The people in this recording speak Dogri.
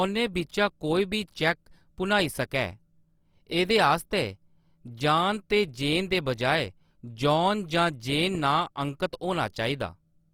दौनें बिच्चा कोई बी चैक्क भुनाई सकै, एह्‌‌‌दे आस्तै जान ते जेन दे बजाए जॉन जां जेन नांऽ अंकत होना चाहिदा .